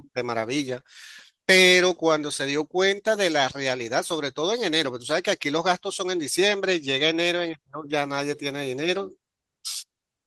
de maravilla. Pero cuando se dio cuenta de la realidad, sobre todo en enero, porque tú sabes que aquí los gastos son en diciembre, llega enero, en enero ya nadie tiene dinero.